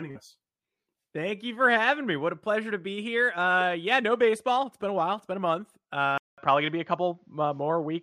us. Thank you for having me. What a pleasure to be here. Uh, yeah, no baseball. It's been a while. It's been a month. Uh, probably gonna be a couple uh, more weeks,